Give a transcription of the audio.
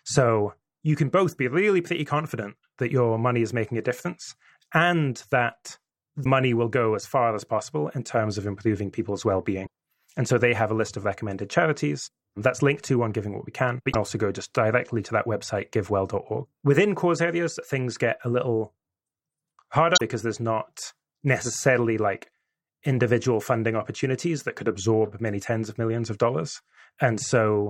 So you can both be really pretty confident that your money is making a difference and that the money will go as far as possible in terms of improving people's well being. And so they have a list of recommended charities that's linked to on Giving What We Can, but also go just directly to that website, givewell.org. Within cause areas, things get a little harder because there's not necessarily like individual funding opportunities that could absorb many tens of millions of dollars. And so